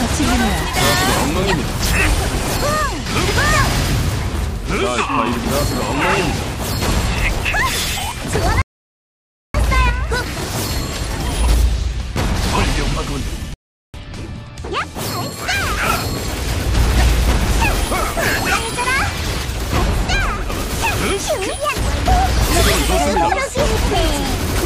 거치느냐. 스가 엉망입니다. 나의 파이스가 엉망입니다. 지원어요 훌륭하군. 아, 야, 잘했어.